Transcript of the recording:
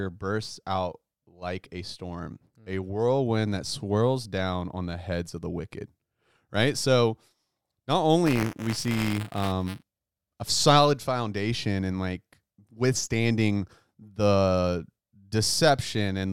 bursts out like a storm, a mm. whirlwind that swirls down on the heads of the wicked. Right? So not only we see um, a solid foundation and like withstanding the deception and